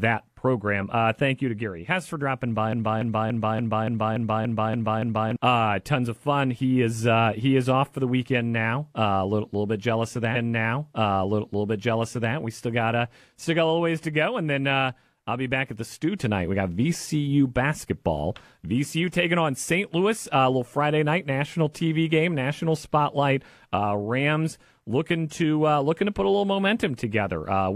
that program. Uh, thank you to Gary Hess for dropping by. Uh, tons of fun. He is uh, he is off for the weekend now. Uh, a little, little bit jealous of that. We still got a still got a little ways to go, and then uh, I'll be back at the stew tonight. We got VCU basketball. VCU taking on St. Louis, uh, a uh, little Friday night national TV game, national spotlight. Uh, Rams looking to uh, looking to put a little momentum together. Uh,